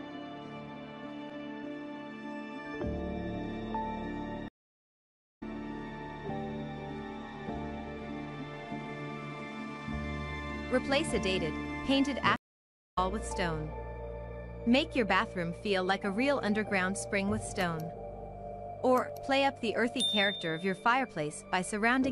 Replace a dated, painted accent wall with stone. Make your bathroom feel like a real underground spring with stone. Or, play up the earthy character of your fireplace by surrounding